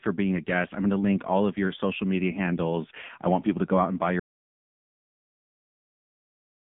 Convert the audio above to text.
for being a guest. I'm going to link all of your social media handles. I want people to go out and buy your and